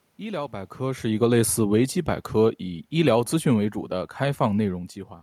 医疗百科是一个类似维基百科以医疗资讯为主的开放内容计划